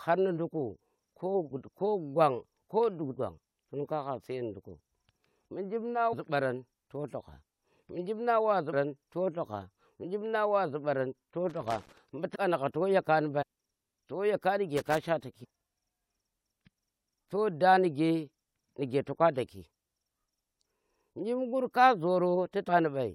har nu dukku aki ka zii ka mbalrmbaran to mbuke ta magha har ni nduku koh ko gwon ko dukti gwan to ka hogha siyan ni nduku, mbu jimnan ɓaran toh tlogo bu jim wazi ɓaran to logha, bu jim nan wazi mbaran to logha bu ta ƙongha to yaka nu mban toh yaka nige ka shwatakiro to da nige to ka dakki, jim gur ka ziro ti tipa ni ɓyi,